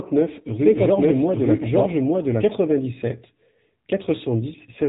cinquante-neuf rue Georges Moy de la Croix, quatre-vingt-dix-sept, quatre cent dix,